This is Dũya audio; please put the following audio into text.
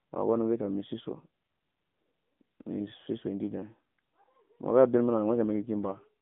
nga gorh mum gɛ tɔ mi siso, mi sisok ididɛ mbɔ gɛ abin mɛna agwɛkɛ mɛn ki ku iba?